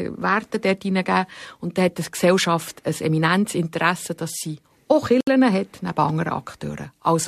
Werte dort hineingeben. Und da hat die Gesellschaft ein eminentes Interesse, dass sie auch Killen hat, neben anderen Akteuren. Also